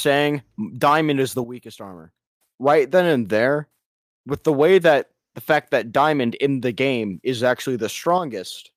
saying diamond is the weakest armor, right then and there with the way that the fact that Diamond in the game is actually the strongest,